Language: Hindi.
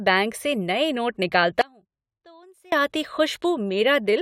बैंक से नए नोट निकालता आती खुशबू मेरा दिल